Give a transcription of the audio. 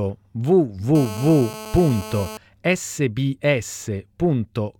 www.sbs.com.au